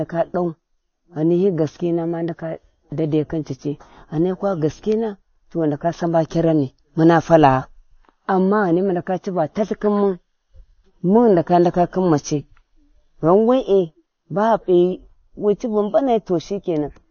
ndaka dau gani hi gaskina ma ndaka daddai khin cicci ghani kwa gaskina to muma saɓa kyanni muna falla amma ghani mu ndaka tava talh mun muna ghi ndaka ndaka khin maci ghan we’e baghu P’i wu civun mbanai to shikenau